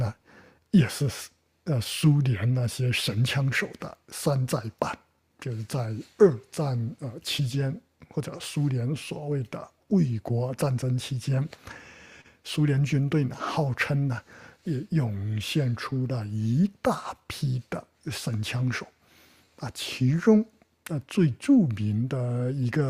呢，也是呃苏联那些神枪手的山寨版，就是在二战呃期间。或者苏联所谓的卫国战争期间，苏联军队呢，号称呢，也涌现出了一大批的神枪手，啊，其中呃最著名的一个